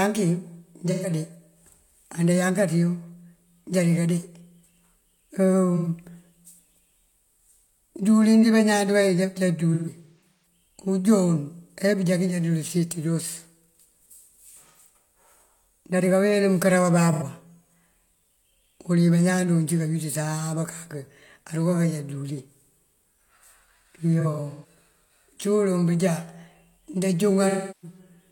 ndayanki njá kandee ndayankaţiwu njá dika dee. Díwëlin dí bañaan dunkandink díwëlin unjon ajá bunjank njá dul sitoros. Njá dinka wel mënkër bababú wël wí bañaan dúu cí kooyisëna abaruka kajá diwëlin iyoo. Uncí uloŋ bunjá ndanjúŋan